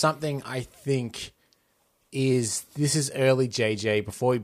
something I think is this is early JJ before he